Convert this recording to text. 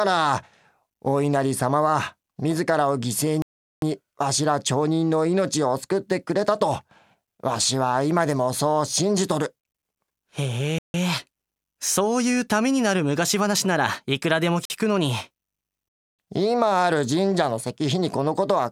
ら、お稲荷様は自らを犠牲にわしら町人の命を救ってくれたと、わしは今でもそう信じとる。へえ、そういうためになる昔話ならいくらでも聞くのに。今ある神社の石碑にこのことは